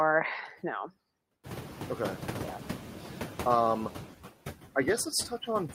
No. Okay. Yeah. Um I guess let's touch on